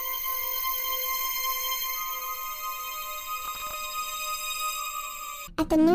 the new